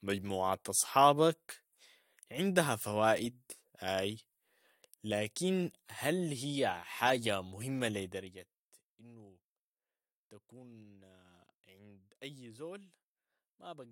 مجموعة أصحابك عندها فوائد اي، لكن هل هي حاجة مهمة لدرجة أنو تكون عند أي زول؟ ما بقدر